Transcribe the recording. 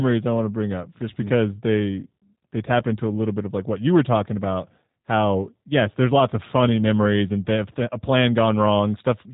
memories I want to bring up just mm. because they they tap into a little bit of like what you were talking about. How yes, there's lots of funny memories and th- a plan gone wrong, stuff